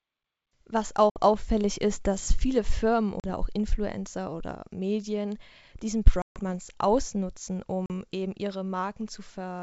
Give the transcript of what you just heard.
was auch auffällig ist, dass viele Firmen oder auch Influencer oder Medien diesen Pride Month ausnutzen, um eben ihre Marken zu